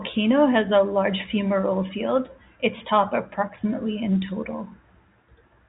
volcano has a large fumarole field, its top approximately in total.